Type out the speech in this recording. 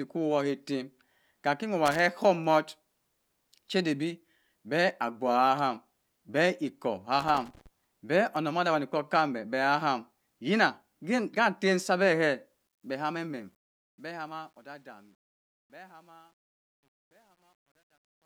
howo k-ettem kameik ohohm wott cha du bẹ be abgubha kahan bẹ echor kaham be onnon manda wuni cho okan bẹ bẹ ka nam yina ke ette m sa be me de hami emem be hama odam odami, be hama odam-odami